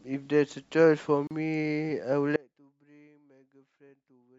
if there's a choice of me I would